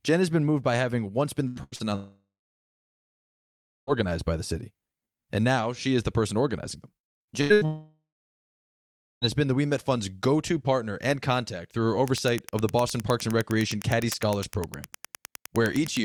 Jenn has been moved by having once been the person on organized by the city and now she is the person organizing them. Jenn has has been the Ouimet Fund's go to partner and contact through her oversight of the Boston Parks and Recreation Caddie Scholars Program, where each year,